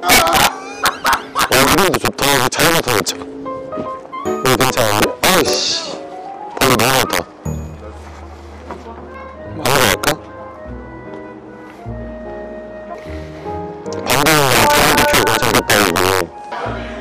아 여기 이런 데 좋다 우리 자리만 더 놓자 여기 괜찮은데? 아우씨 벌레 너무 많다 안으로 갈까? 밤 되면 막 조명도 켜고 괜찮겠다 여기